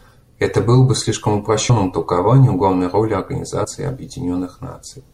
Это бы было слишком упрощенным толкованием главной роли Организации Объединенных Наций.